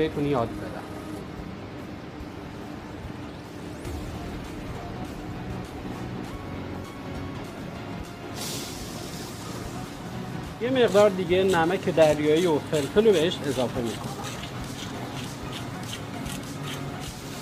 بهتون یاد بدم یه مقدار دیگه نمک دریایی و فلفل رو بهش اضافه میکنم